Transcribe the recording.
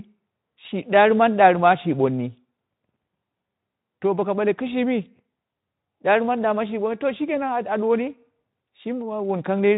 shi ɗari0mani darima shi ɓonni, to boka bale kishimi daimani darima shi boni to shikena a duwoni shi ui wun kang neer